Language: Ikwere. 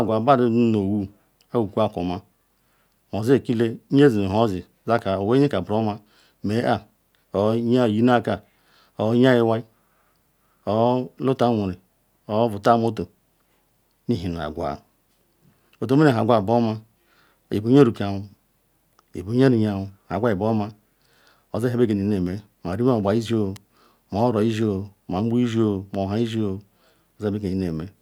aqwa badu zinuowo owoka nkeoma mozi ekile nyezi huonzi yaka owee nyeka buruoma meakpa or yinaka or yayi-iwai or luta-nweren or vuta motor ihena aqwaa but omene nu ha agwa buoma ibu nyerukwo ibunyenyaoo aqwa buoma oza nhe begini neme, ma ogba nzioo ma oro nzioo ma ngbu nzioo ola oha nzioo oza nhe be yine neme